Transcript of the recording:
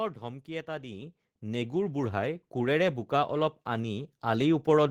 ধমকি এটা দি নেগুৰ বুঢ়াই কোৰেৰে বোকা অলপ আনি আলি ওপৰত